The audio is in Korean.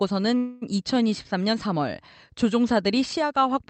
보고서는 2023년 3월 조종사들이 시야가